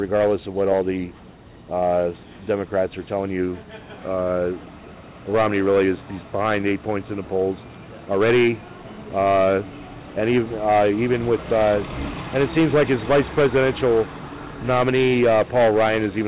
regardless of what all the uh, Democrats are telling you. Uh, Romney really is he's behind eight points in the polls already, uh, and even, uh, even with uh, and it seems like his vice presidential nominee Paul Ryan is even